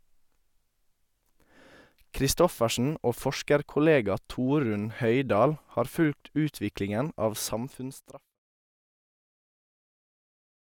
Kristoffersen og forskerkollega Torunn Højdahl har fulgt utviklingen av samfunnsstraffen siden starten.